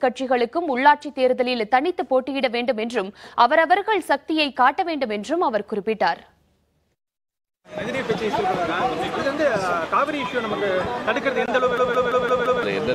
கட்சிகளுக்கும் உள்ளாட்சி தேர்தலில் தனித்து போட்டியிட வேண்டும் என்றும் அவரவர்கள் சக்தியை காட்ட வேண்டும் என்றும் அவர் குறிப்பிட்டார் அது